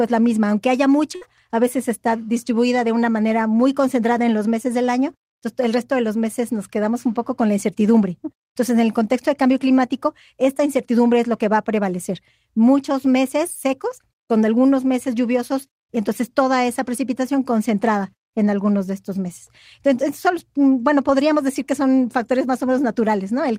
es la misma, aunque haya mucha, a veces está distribuida de una manera muy concentrada en los meses del año, entonces el resto de los meses nos quedamos un poco con la incertidumbre. Entonces en el contexto de cambio climático, esta incertidumbre es lo que va a prevalecer. Muchos meses secos, con algunos meses lluviosos entonces toda esa precipitación concentrada en algunos de estos meses. Entonces, mm, bueno, podríamos decir que son factores más o menos naturales, ¿no? El